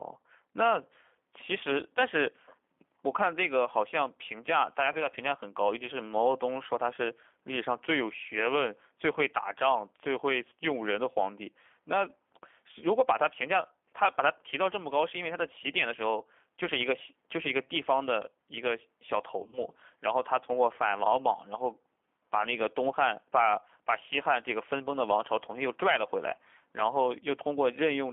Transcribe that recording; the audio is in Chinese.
那其实，但是我看那个好像评价，大家他评价很高，尤其是毛泽东说他是历史上最有学问、最会打仗、最会用人的皇帝。那是如果把它评价，它把它提到这么高，是因为它的起点的时候就是一个西就是一个地方的一个小头目，然后他通过反王莽，然后把那个东汉把把西汉这个分崩的王朝重新又拽了回来，然后又通过任用